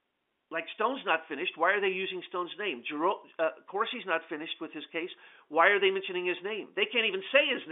Like Stone's not finished. Why are they using Stone's name? Giro- uh, Corsi's not finished with his case. Why are they mentioning his name? They can't even say his